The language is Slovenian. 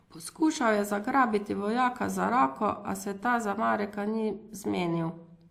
Poskušal je zagrabiti vojaka za roko, a se ta za Mareka ni zmenil.